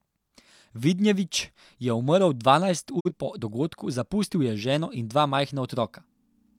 Vidnjević je umrl dvanajst po dogodku, zapustil je ženo in dva majhna otroka.